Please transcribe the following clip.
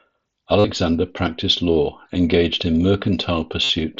Alexander practiced law, engaged in mercantile pursuits,